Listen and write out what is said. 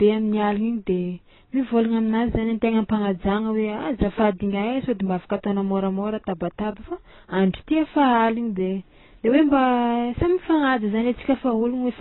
be amin'ny aligny igny de mivôlagna aminazy zany an-tegna am-panajagna hoe: azafady ngiahy ai sao de afaka ataonao môramôra tabataba fa andro ty efa aligny be de hoe mba samy mifagnaja zany antsika fa ôlogno efa